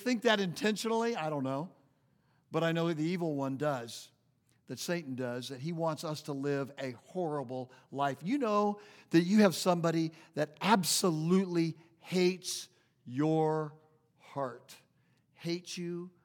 think that intentionally? I don't know. But I know the evil one does, that Satan does, that he wants us to live a horrible life. You know that you have somebody that absolutely hates your heart, hates you